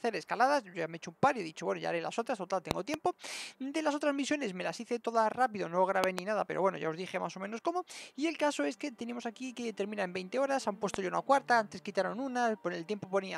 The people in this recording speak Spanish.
hacer escaladas. Yo ya me he hecho un par y he dicho, bueno, ya haré las otras, total, tengo tiempo. De las otras misiones me las hice todas rápido, no grabé ni nada, pero bueno, ya os dije más o menos cómo. Y el caso es que tenemos aquí que termina en 20 horas, han puesto yo una cuarta, antes quitaron una, por el tiempo ponía